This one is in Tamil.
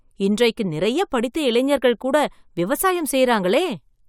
இன்றைக்கு நிறைய படித்த இளைஞர்கள் கூட விவசாயம் செய்றாங்களே!